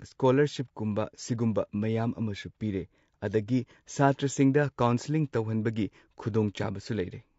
ꯁ꯭ꯀꯣꯂꯥꯔꯁꯤꯞꯀꯨꯝꯕ ꯁꯤꯒꯨꯝꯕ ꯃꯌꯥꯝ ꯑꯃꯁꯨ ꯄꯤꯔꯦ ꯑꯗꯒꯤ ꯁꯥꯇ꯭ꯔꯁꯤꯡꯗ ꯀꯥꯎꯟꯁꯦꯜꯂꯤꯡ ꯇꯧꯍꯟꯕꯒꯤ ꯈꯨꯗꯣꯡꯆꯥꯕꯁꯨ ꯂꯩꯔꯦ꯫